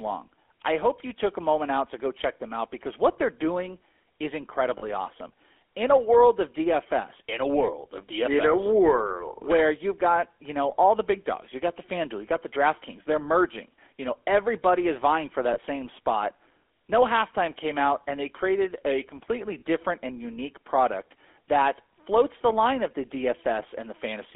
long. I hope you took a moment out to go check them out because what they're doing is incredibly awesome. In a world of DFS, in a world of DFS, in a world where you've got, you know, all the big dogs, you got the FanDuel, you got the DraftKings, they're merging. You know, everybody is vying for that same spot. No halftime came out and they created a completely different and unique product that floats the line of the DFS and the fantasy